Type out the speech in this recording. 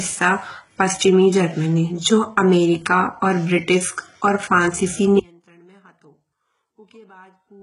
हिस्सा पश्चिमी जर्मिनी जो अमेरिका और ब्रिटिश और फ्रांसीसी